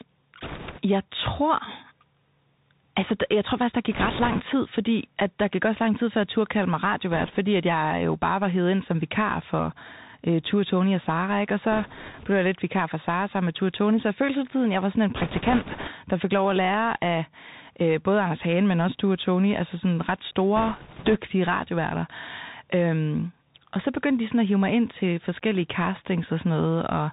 jeg tror... Altså, jeg tror faktisk, der gik ret lang tid, fordi at der gik også lang tid, før at turde kalde mig radiovært, fordi at jeg jo bare var hed ind som vikar for øh, Ture Tony og Sara, ikke? og så blev jeg lidt vikar for Sara sammen med Ture Tony, så jeg følte hele tiden, at jeg var sådan en praktikant, der fik lov at lære af øh, både Anders Hagen, men også Ture Tony, altså sådan ret store, dygtige radioværter. Øhm, og så begyndte de sådan at hive mig ind til forskellige castings og sådan noget, og